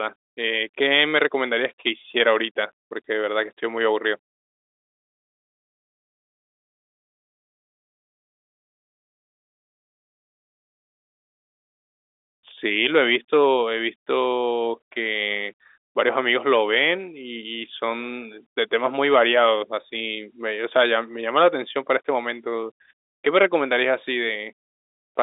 Eh, ¿qué me recomendarías que hiciera ahorita? Porque de verdad que estoy muy aburrido. Sí, lo he visto, he visto que varios amigos lo ven y, y son de temas muy variados, así, me- o sea, ya, me llama la atención para este momento. ¿Qué me recomendarías así de